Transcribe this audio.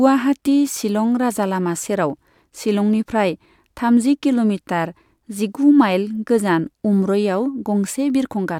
गुवाहाटी शिलं राजालामा सेराव, शिलंनिफ्राय थामजि किल'मिटार, जिगु माइल गोजान उम्रइआव गंसे बिरखं